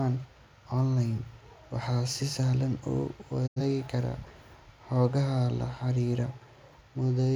online, waxay si sahlan u wadaagi karaan xogaha la xiriira